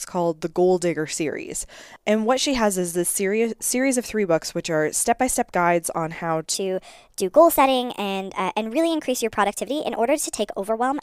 called the Goal Digger series. And what she has is this series, series of three books, which are step by step guides on how to do goal setting and uh, and really increase your productivity in order to take overwhelm